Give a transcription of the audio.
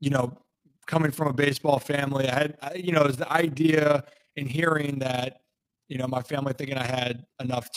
you know, coming from a baseball family, I had, I, you know, was the idea in hearing that, you know, my family thinking I had enough